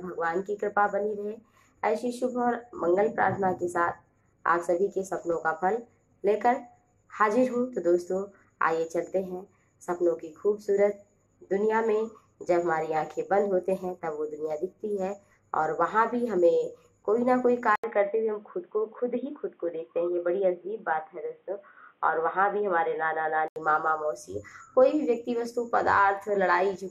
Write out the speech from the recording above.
भगवान की कृपा बनी रहे ऐसी शुभ और मंगल प्रार्थना के साथ आप सभी के सपनों का फल लेकर हाजिर हूँ तो दोस्तों आइए चलते हैं सपनों की खूबसूरत दुनिया में जब हमारी आंखें बंद होते हैं तब वो दुनिया दिखती है और वहाँ भी हमें कोई ना कोई कार्य करते हुए हम खुद को खुद ही खुद को देखते हैं ये बड़ी अजीब बात है दोस्तों और वहाँ भी हमारे नाना नानी मामा मौसी कोई भी व्यक्ति वस्तु पदार्थ लड़ाई झगड़ा